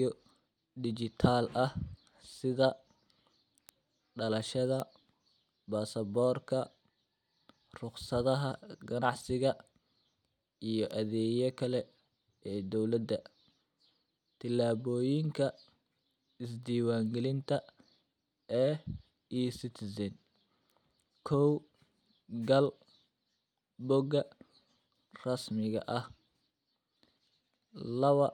dhijitaal ah sida: dhalashada, baasboorka, ruqsadaha ganacsiga iyo adeega kale ee dawladda. Tillaaboyinka Isdiiwaangelinta ee e-citizen : 1. Gal bogga rasmiga ah.